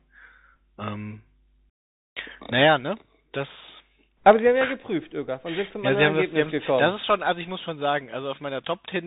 Ähm. Naja, ne? Das. Aber sie haben ja geprüft, Öger. Von sind zum ja, anderen Ergebnis das, gekommen. Das ist schon, also ich muss schon sagen, also auf meiner Top